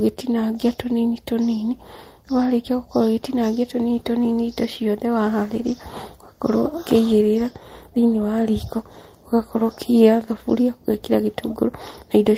ũgĩtinangia tũnini tũnini. Warĩkia gũkorwo ũgĩtinangia tũnini tũnini indo ciothe, waharĩria, ũgakorwo ũkĩigĩrĩra thĩinĩ wa riko. Ũgakorwo ũkĩigĩrĩra thaburia, ũgekĩra gĩtungũrũ na indo